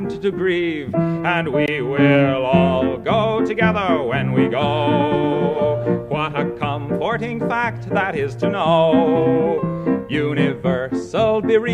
to grieve, and we will all go together when we go. What a comforting fact that is to know. Universal